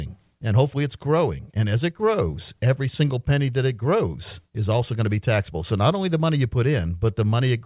and hopefully it's growing. And as it grows, every single penny that it grows is also going to be taxable. So not only the money you put in, but the money